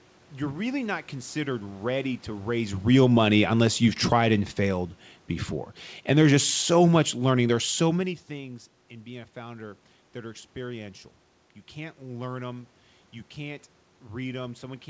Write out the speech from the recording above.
you're really not considered ready to raise real money unless you've tried and failed before. And there's just so much learning. There's so many things in being a founder that are experiential. You can't learn them. You can't read them. Someone